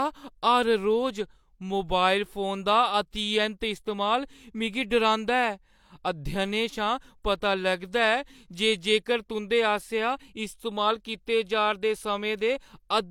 हर रोज mobile phone दा अतिऐंत्त इस्तेमाल मिगी डरांदा ऐ। अध्ययनें शा पता लग्गा ऐ जे जेकर तुंʼदे आसेआ इस्तेमाल कीते जा 'रदे समें दे